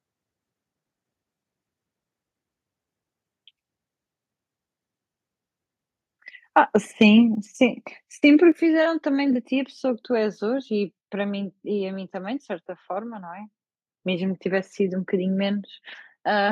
Ah, sim, sim. Sempre fizeram também de ti a pessoa que tu és hoje e para mim e a mim também, de certa forma, não é? Mesmo que tivesse sido um bocadinho menos, ah,